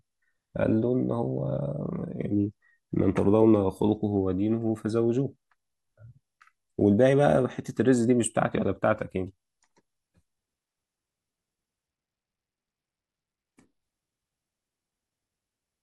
قال له إن هو يعني من ترضون خلقه ودينه فزوجوه والباقي بقى حتة الرزق دي مش بتاعتي ولا بتاعتك يعني